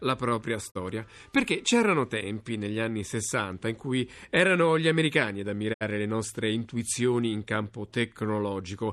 la propria storia. Perché c'erano tempi negli anni 60 in cui erano gli americani ad ammirare le nostre intuizioni in campo tecnologico,